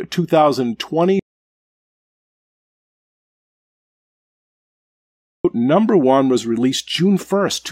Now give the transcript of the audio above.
2020, number one was released June 1st,